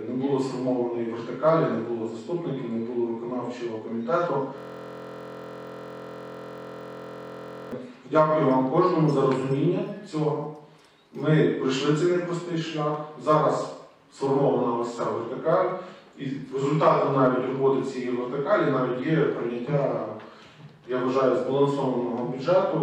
не було сформованої вертикалі, не було заступників, не було виконавчого комітету, дякую вам кожному за розуміння цього. Ми пройшли цей непростий шлях. Зараз сформована ось ця вертикаль, і результатом навіть роботи цієї вертикалі навіть є прийняття, я вважаю, збалансованого бюджету